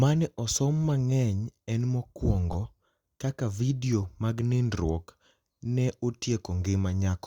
mane osom mangeny en mokuongo ,Kaka vidio mag nindruok ne otieko ngima mar nyako